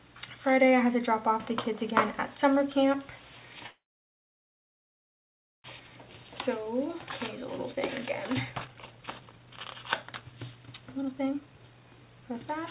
Friday I had to drop off the kids again at summer camp. So, here's a little thing again. A little thing like that.